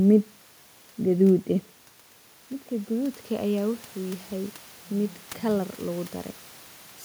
mid gaduud eh, midka guduudka ah aya wuxu yahay mid kalar lugudaray